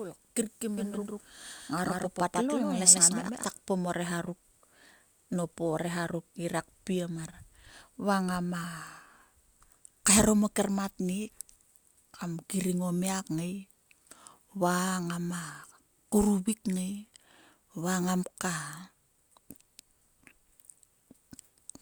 ngara kir kim endruk ngaro papat loul ngles ngar le ka kpom o reha ruk ngirle kakpiem man va ngama kaeharom o kermatnek. o kermatnek. kam kiring o mia kngai va ngama kouruvik kngai va ngamuk